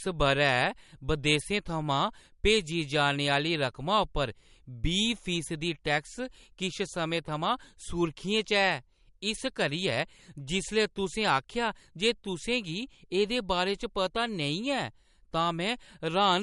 बʼरै बदेसें थमां भेजी जाने आह्‌ली रकमा उप्पर बीह् फीसदी टैक्स किश समें थमां सुर्खियें च ऐ, इस करियै जिसलै तुसें आखेआ जे तुसें गी एह्दे बारे च पता नेईं ऐ तां में र्‌हान